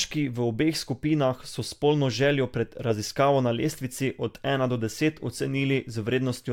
Moški v obeh skupinah so spolno željo pred raziskavo na lestvici od ena do deset ocenili z vrednostjo